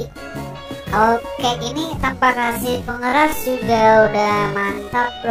oke ini tanpa kasih pengeras juga udah mantap